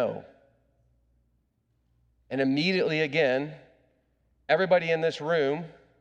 No. And immediately again, everybody in this room